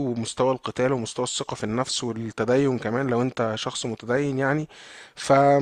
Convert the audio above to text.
ومستوى القتال ومستوى الثقة في النفس والتدين كمان لو انت شخص متدين يعني فمش